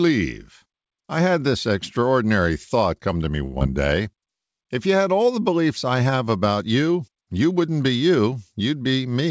Believe. I had this extraordinary thought come to me one day. If you had all the beliefs I have about you, you wouldn't be you, you'd be me.